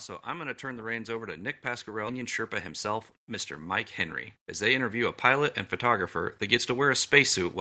so I'm going to turn the reins over to Nick Pasquarella Canyon Sherpa himself, Mr. Mike Henry, as they interview a pilot and photographer that gets to wear a spacesuit